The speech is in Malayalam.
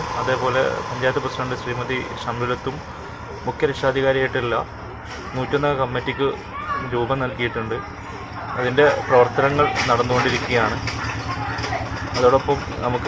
അതേപോലെ പഞ്ചായത്ത് പ്രസിഡന്റ് ശ്രീമതി ഷംലുലത്തും മുഖ്യ രക്ഷാധികാരിയായിട്ടുള്ള നൂറ്റൊന്ന് കമ്മിറ്റിക്ക് രൂപം നൽകിയിട്ടുണ്ട് അതിൻ്റെ പ്രവർത്തനങ്ങൾ നടന്നുകൊണ്ടിരിക്കുകയാണ് അതോടൊപ്പം നമുക്ക്